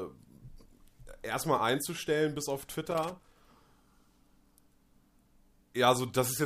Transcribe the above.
äh erstmal einzustellen, bis auf Twitter. Ja, so, das ist